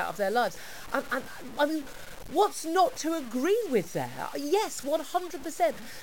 out of their lives. And, and I mean, what's not to agree with there? Yes, 100%. The